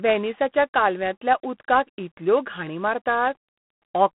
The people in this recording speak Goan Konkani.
व्हेनिसाच्या कालव्यांतल्या उदकाक इतल्यो घाणी मारतात.